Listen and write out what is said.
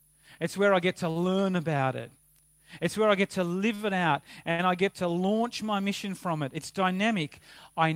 it's where I get to learn about it. It's where I get to live it out and I get to launch my mission from it. It's dynamic. I